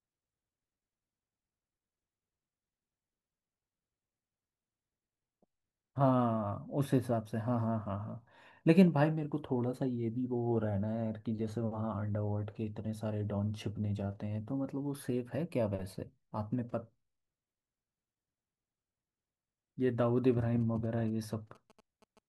हाँ उस हिसाब से हाँ हाँ हाँ हाँ लेकिन भाई मेरे को थोड़ा सा ये भी वो हो रहा है ना यार कि जैसे वहाँ अंडरवर्ल्ड के इतने सारे डॉन छिपने जाते हैं तो मतलब वो सेफ है क्या वैसे आपने पत ये दाऊद इब्राहिम वगैरह ये सब